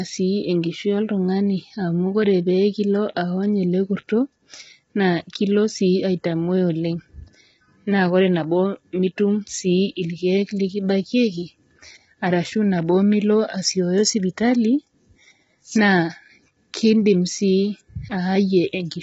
sii enkishui oltungani amu wore pee kilo aony ele kurtso, naa kilo sii aitamoi oleng'. Naa wore nabo mitum sii irkiek likibakieki, arashu nabo milo asieyo sipitali, naa kiidim sii aayie